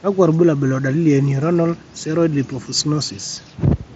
kakwa irbulabol o dalili e Neuronal ceroid lipofuscinosis?